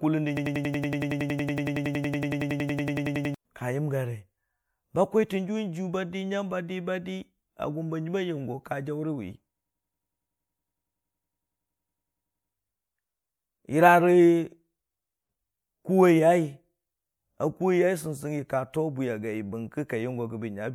kʊ lən da ka yəmgare, ba kwaitən jʊwi a jiyʊ ba di, ba di a gʊ hanjima yəm go ka jawʊrəwi, yəra rə kʊ a yai, a ku'wa yai sɨngsɨngngi ka too bwiya gai, bəng kə ka yəm go gə bə nya